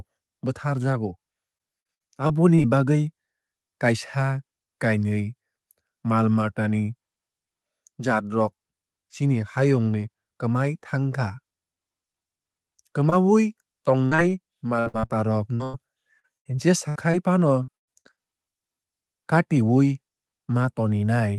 bwtharjago. Aboni bagwui kaisa kainui mal mata ni jaat rok chini hayung ni kwmawui thangkha. Kwmawui tongnai mal mata rok no jesakhai faano khatiwui ma toninai.